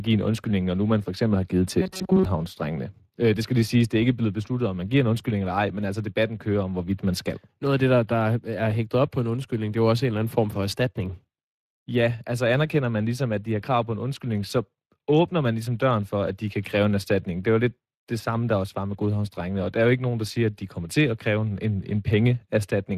give en undskyldning, når nu man for eksempel har givet til, til Godhavnsdrengene. Øh, det skal lige siges, det er ikke blevet besluttet, om man giver en undskyldning eller ej, men altså debatten kører om, hvorvidt man skal. Noget af det, der, der er hægtet op på en undskyldning, det er jo også en eller anden form for erstatning. Ja, altså anerkender man ligesom, at de har krav på en undskyldning, så åbner man ligesom døren for, at de kan kræve en erstatning. Det var lidt det samme, der også var med godhavnsdrengene, og der er jo ikke nogen, der siger, at de kommer til at kræve en, en pengeerstatning,